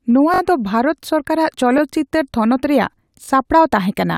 ᱱᱚᱣᱟ ᱫᱚ ᱵᱷᱟᱨᱚᱛ ᱥᱚᱨᱠᱟᱨᱟᱜ ᱪᱚᱞᱚᱛᱪᱤᱛᱟᱹᱨ ᱛᱷᱚᱱᱚᱛ ᱨᱮᱭᱟᱜ ᱥᱟᱯᱲᱟᱣ ᱛᱟᱦᱮᱸᱠᱟᱱᱟ